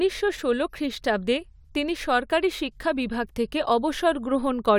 ঊনিশশো ষোলো খ্রীষ্টাব্দে, তিনি সরকারী শিক্ষা বিভাগ থেকে, অবসর গ্ৰহণ